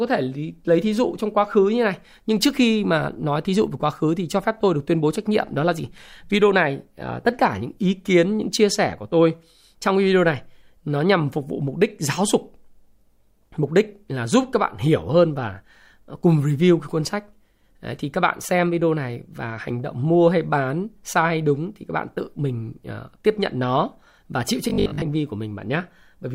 có thể lấy thí dụ trong quá khứ như này nhưng trước khi mà nói thí dụ về quá khứ thì cho phép tôi được tuyên bố trách nhiệm đó là gì video này à, tất cả những ý kiến những chia sẻ của tôi trong video này nó nhằm phục vụ mục đích giáo dục mục đích là giúp các bạn hiểu hơn và à, cùng review cái cuốn sách Đấy, thì các bạn xem video này và hành động mua hay bán sai hay đúng thì các bạn tự mình uh, tiếp nhận nó và chịu trách nhiệm hành vi của mình bạn nhé bởi